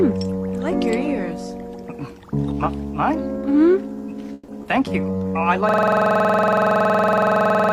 Hmm. I like your ears. Mine? Mm-hmm. Thank you. Oh, I like